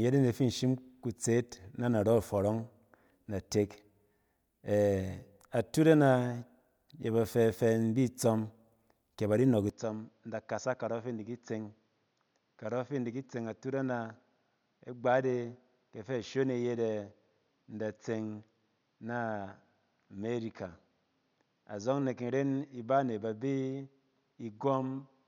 yet anet fin shim kutseet na narɔ ifɔrɔng na tekye afat ana bafɛ in bi itsɔm, ke badi nɔk itsɔm in kasa karɔ fi in datseng, karɔ fi in di ki tsɛng atut ana igbate, ifi shon yet ye in da tsɛng na amerika, azɔng ne nren iba ne ba bi igwɔm